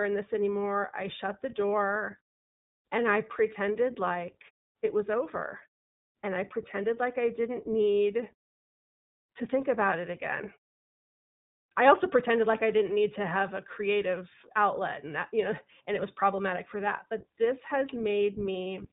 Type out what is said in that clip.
in this anymore, I shut the door and I pretended like it was over. And I pretended like I didn't need to think about it again. I also pretended like I didn't need to have a creative outlet and that, you know, and it was problematic for that. But this has made me